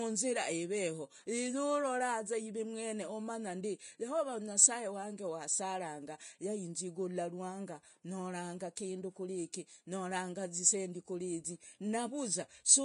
munzira eveho, iriuroraza ive mwene. Umanyandi yahova nyasaye wange wasaranga yainzigula rwanga nyoranga kindu kuri yiki, nyoranga zisendi kuri yizi. Navuza si